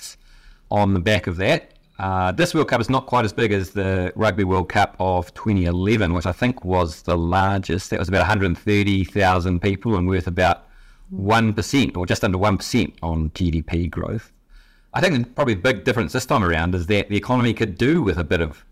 on the back of that. Uh, this World Cup is not quite as big as the Rugby World Cup of 2011, which I think was the largest. That was about 130,000 people and worth about 1% or just under 1% on GDP growth. I think probably the big difference this time around is that the economy could do with a bit of